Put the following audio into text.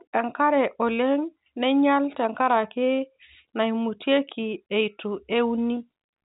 enkare oleng neinyal tenkaraki naimutieki eitu euni.